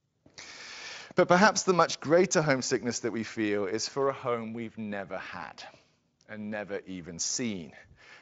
But perhaps the much greater homesickness that we feel is for a home we've never had and never even seen.